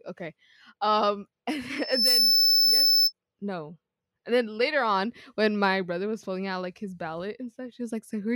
okay. Um, and, then yes, no. And then later on, when my brother was filling out like his ballot and stuff, she was like, "So who are